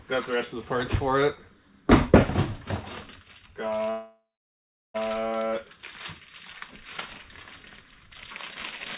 got the rest of the parts for it. Got.